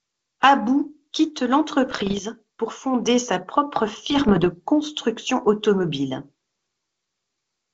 About quitte l'entreprise pour fonder sa propre firme de construction automobile.